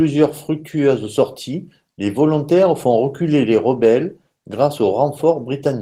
plusieurs fructueuses sorties, les volontaires font reculer les rebelles grâce aux renforts britanniques.